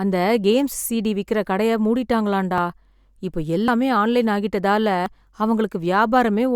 அந்த games CD விக்கிற கடைய மூடிட்டாங்களாம் டா. இப்போ எல்லாமே ஆன்லைன் ஆகிட்டதால அவங்களுக்கு வியாபாரமே